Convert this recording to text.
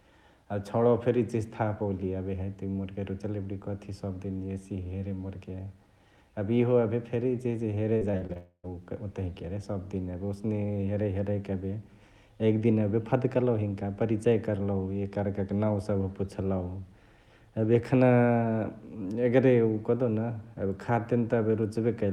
। अ छौंणावा फेरी इचिहिची थाह पोउलिहे एबे हैत यि एबे मोरके रुचले बडिय कथी सबदिन एसिहे हेरे मोरके । एबे इहो एबे फेरी इचिहिची हेरे जाइ लगलिहे ओतही केरे, सबदिन एबे ओसने हेरै हेरैक एबे एक दिन एबे फ्द्कलउ हिन्का, परिचय करलउ एक आर्काक नांउ सभ पुछ्लौ । एबे एखना यगरे उ कहदेउन एबे खा तेने त एबे रुचबे